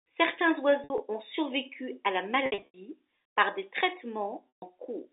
Certains oiseaux ont survécu à la maladie par des traitements en cours.